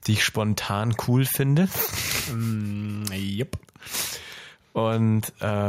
die ich spontan cool finde. Mm, yep. Und